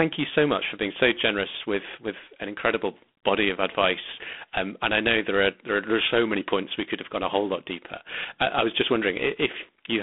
Thank you so much for being so generous with with an incredible body of advice. Um, and I know there are, there are, there are so many points we could have gone a whole lot deeper. I, I was just wondering if you